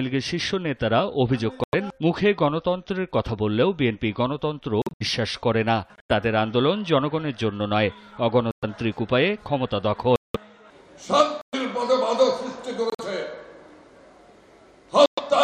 লীগের শীর্ষ নেতারা অভিযোগ করেন মুখে গণতন্ত্রের কথা বললেও বিএনপি গণতন্ত্র বিশ্বাস করে না তাদের আন্দোলন জনগণের জন্য নয় অগণতান্ত্রিক উপায়ে ক্ষমতা দখল শান্তির পদে বাধা সৃষ্টি করেছে হত্যার